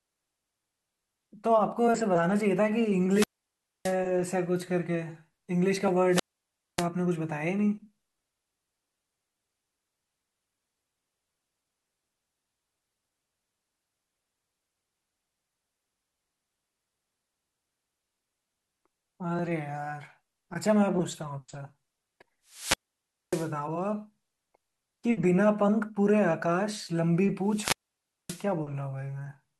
तो आपको ऐसे बताना चाहिए था कि इंग्लिश ऐसा कुछ करके इंग्लिश का वर्ड आपने कुछ बताया ही नहीं अरे यार अच्छा मैं पूछता हूँ आपसे बताओ आप कि बिना पंख पूरे आकाश लंबी क्या बोल रहा हूँ भाई मैं